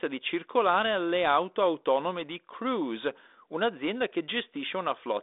di circolare alle auto autonome di Cruise, un'azienda che gestisce una flotta